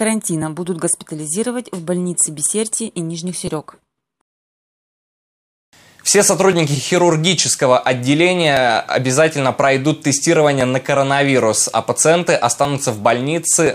карантина будут госпитализировать в больнице Бесерти и Нижних Серег. Все сотрудники хирургического отделения обязательно пройдут тестирование на коронавирус, а пациенты останутся в больнице